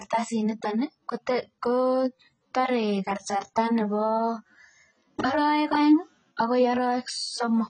kartasit nito ko tore kasarta nebo arawek aeng akoi arawek somok.